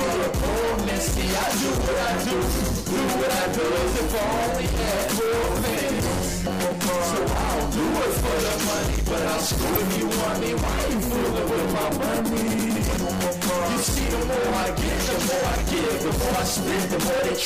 a poor man See, I do what I do Do what I do as if I only had four fans So I'll do it for the money But I'll screw if you want me Why must be the more they